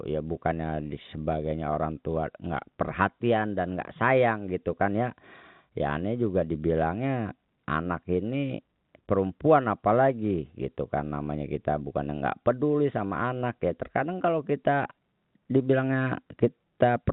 ya bukannya sebagianya orang tua enggak perhatian dan enggak sayang gitu kan ya ya ane juga dibilangnya anak ini perempuan apalagi gitu kan namanya kita bukannya enggak peduli sama anak ya terkadang kalau kita dibilangnya kita